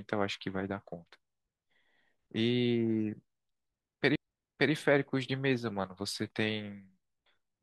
eu acho que vai dar conta. E Periféricos de mesa, mano. Você tem